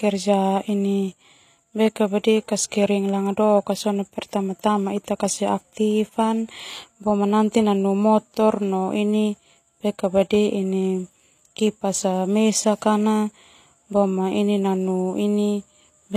kerja kas kering pertama-tama kasih aktif nanu motor no kipas mesan nanu